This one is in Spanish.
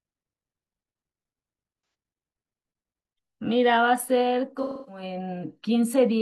Mira, va a ser en 15